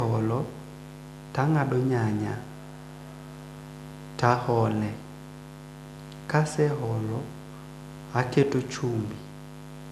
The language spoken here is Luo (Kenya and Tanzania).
ta ngado nyanya tahole kaseholo taketo chumbi